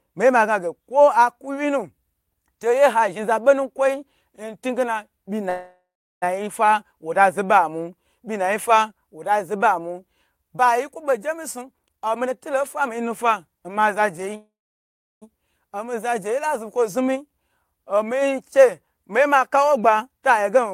migu ma gna ge kwo akuwye nu toya ha zhi za bonukwo i ntunge na byi nayi fa wo ta zobo amu byi na yi fa wo ta zo bomu. Ba yi kwo boje mi snu voni nu tu lo fa minu fa mazaje yi omizaje la zu kwo zumi omi che miye ma ka wo gba to aye ge mi